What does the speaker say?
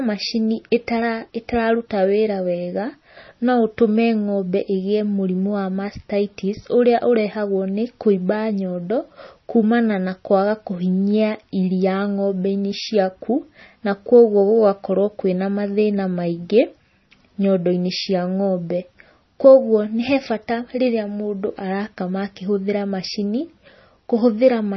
macini ĩtararũta wĩra wega, no ũtume ngombe ĩgĩe mũrĩmũ wa mastitis ũrĩa ũrehagwo nĩ kũĩba nyondo. Kũmana na kũaga kũhĩnyĩa iria ngombe inĩ ciakũ na kwogwo gũgakorwo wĩna mathĩna maĩngĩ, nyondo inĩ cĩa ngombe kwogwo he bata rĩrĩa mũndũ arakama kũhũthĩra